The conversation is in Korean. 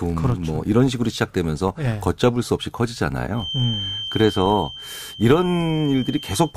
뭐 그렇죠. 뭐 이런 식으로 시작되면서 예. 걷잡을 수 없이 커지잖아요. 음. 그래서 이런 일들이 계속